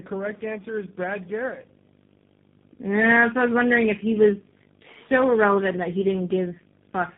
correct answer is Brad Garrett. Yeah, so I was wondering if he was so irrelevant that he didn't give fucks